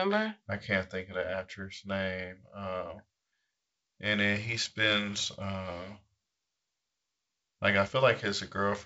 remember? I can't think of the actor's name. Uh, and then he spends. Uh, like I feel like his girlfriend